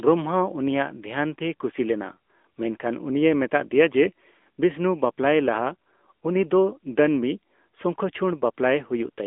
ᱵᱨᱚᱢᱦᱟ ᱩᱱᱤᱭᱟᱜ ᱫᱷᱮᱭᱟᱱ ᱛᱮᱭ ᱠᱷᱩᱥᱤ ᱞᱮᱱᱟ ᱢᱮᱱᱠᱷᱟᱱ ᱩᱱᱤᱭ ᱢᱮᱛᱟᱫᱮᱭᱟ ᱡᱮ ᱵᱤᱥᱱᱩ ᱵᱟᱯᱞᱟᱭᱮ ᱞᱟᱦᱟ ᱩᱱᱤ ᱫᱚ ᱫᱟᱹᱱᱢᱤ ᱥᱚᱝᱠᱷᱚᱪᱩᱲ ᱵᱟᱯᱞᱟᱭᱮ ᱦᱩᱭᱩᱜ